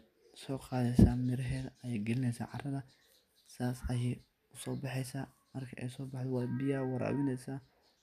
so qadesa miraheda ayaa galinesa carada sas ayey u so baxesa. Marka ay so baxdo biyo ayaa warabinesa,